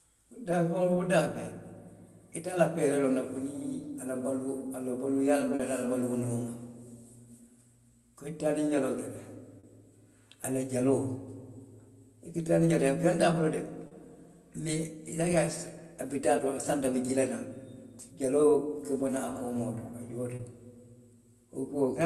Daafeŋ woo daafeŋ. ite a la feeree loŋ na fo niŋ a la baluu, a la ňaa bulata a kono. Nko i ye taaliŋ jaloo je le, a la jaloo. feŋ te a kono de, meei niŋ i ye a je i bitaa to santo a be jii la naŋ, jaloo ka bo naŋ a koomoo le to, a juo to, wo kuo,